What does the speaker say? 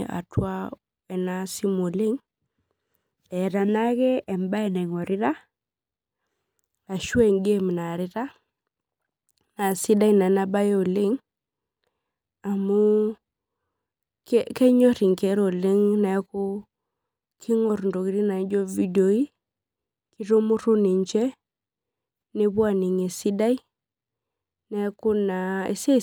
atua enasimu oleng eeta naake embae naingurita ashu engame naingorita na sidai na enabae oleng amu kenyor nkera oleng neaku kingor ntokitin naijo fidioi nitumuru ninche neaku na esiai